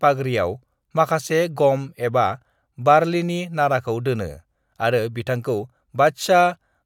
पागरियाव माखासे गम एबा बारलिनि नाराखौ दोनो आरो बिथांखौ बादशाह,